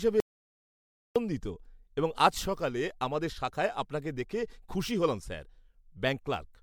হিসেবে আনন্দিত এবং আজ সকালে আমাদের শাখায় আপনাকে দেখে খুশি হলাম, স্যার! Bank clerk